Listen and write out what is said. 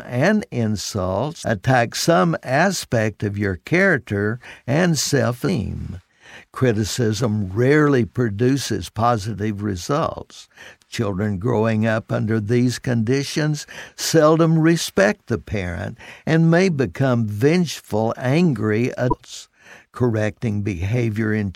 and insults attack some aspect of your character and self esteem. Criticism rarely produces positive results. Children growing up under these conditions seldom respect the parent and may become vengeful, angry adults. Correcting behavior in